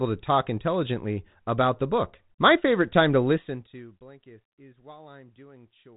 able to talk intelligently about the book. My favorite time to listen to Blinkist is while I'm doing